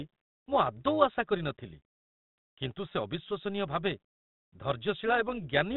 ମୁଁ ଆଦୌ ଆଶା କରିନଥିଲି, କିନ୍ତୁ ସେ ଅବିଶ୍ୱସନୀୟ ଭାବେ ଧୈର୍ଯ୍ୟଶୀଳା ଏବଂ ଜ୍ଞାନୀ